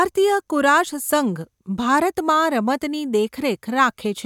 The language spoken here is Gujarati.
ભારતીય કુરાશ સંઘ ભારતમાં રમતની દેખરેખ રાખે છે.